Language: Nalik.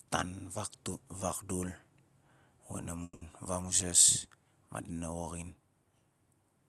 tan vakdul vagdul wana vamuzas ma diva woxin